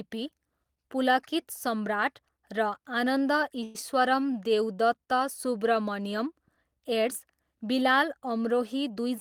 PP, Pulkit Samrat र आनन्द ईश्वरम देवदत्त सुब्रमण्यम एड्स, बिलाल अमरोही